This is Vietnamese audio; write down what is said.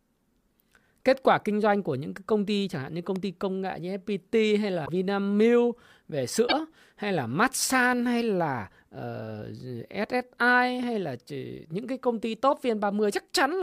Kết quả kinh doanh của những công ty chẳng hạn như công ty công nghệ như FPT hay là Vinamilk về sữa hay là Masan hay là uh, ờ, SSI hay là chỉ những cái công ty top VN30 chắc chắn